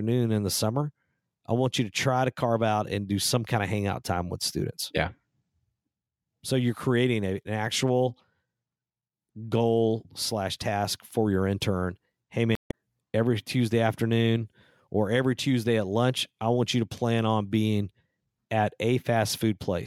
afternoon in the summer, I want you to try to carve out and do some kind of hangout time with students. Yeah. So you're creating a, an actual goal slash task for your intern. Hey, every Tuesday afternoon or every Tuesday at lunch, I want you to plan on being at a fast food place